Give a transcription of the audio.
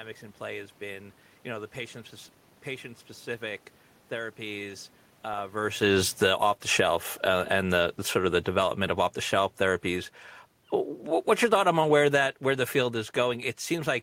in play has been, you know, the patient patient specific therapies uh, versus the off the shelf uh, and the sort of the development of off the shelf therapies what's your thought on where that where the field is going? It seems like